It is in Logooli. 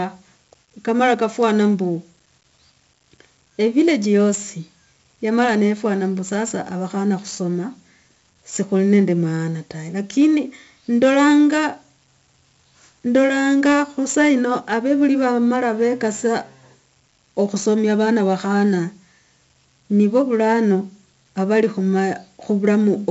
kamala kafunza mbu evillage esi yamala nefwana ombu sasa avakhana khusoma sikhuli nende maana tawe. Lakini ndalanga, ndalanga khusaa yino avevuli vamala vekasa okhusomia avana vakhama niva vulano avali khuma, khuvulamu